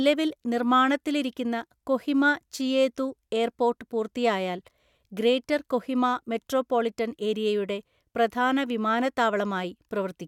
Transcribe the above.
നിലവിൽ നിർമ്മാണത്തിലിരിക്കുന്ന കൊഹിമ ചിയേതു എയർപോർട്ട് പൂർത്തിയായാൽ ഗ്രേറ്റർ കൊഹിമ മെട്രോപൊളിറ്റൻ ഏരിയയുടെ പ്രധാന വിമാനത്താവളമായി പ്രവർത്തിക്കും.